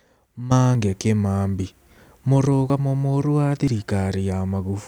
Mange Kĩmambi: Mũrũgamo Mũru wa Thirikari ya Magufuli